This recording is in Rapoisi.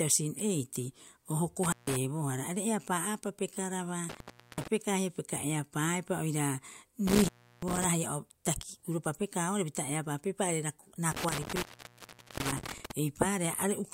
tuutausin eiti, o hoko- hareebohara, are eapaa'aapa pekaraba pekaa haia peka eapaaepa oira haia o taki'uropa pekaa are ra- eipaareha are